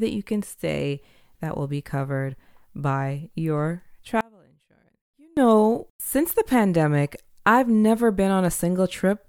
that you can stay that will be covered by your travel insurance. You know, since the pandemic, I've never been on a single trip